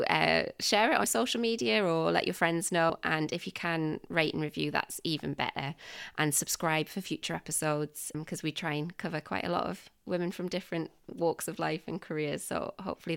uh, share it on social media or let your friends know. And if you can rate and review, that's even better. And subscribe for future episodes because um, we try and cover quite a lot of women from different walks of life and careers. So hopefully